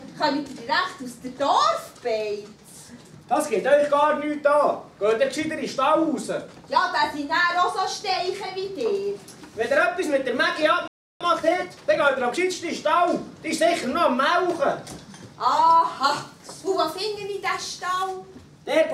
kommt ihr direkt aus der Dorfbeiz. Das geht euch gar nichts an. Geht ihr gescheiter in den Stall raus. Ja, das sind dann auch so steiche wie dir. Wenn ihr etwas mit der Maggie abgemacht habt, dann geht ihr am gescheitsten in den Stall. Die ist sicher noch am Melken. Aha, und wo finden wir diesen Stall? Der,